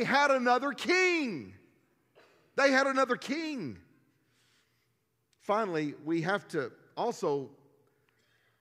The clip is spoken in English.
had another king. They had another king. Finally, we have to also